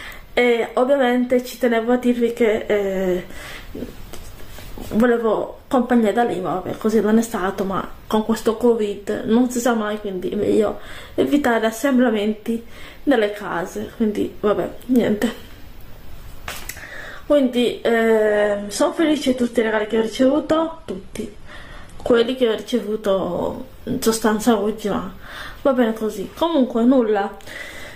e ovviamente ci tenevo a dirvi che eh, volevo compagnia da lei, ma vabbè, così non è stato, ma con questo Covid non si sa mai, quindi è meglio evitare assemblamenti nelle case, quindi vabbè, niente. Quindi eh, sono felice di tutti i regali che ho ricevuto, tutti, quelli che ho ricevuto in sostanza oggi, ma va bene così. Comunque nulla.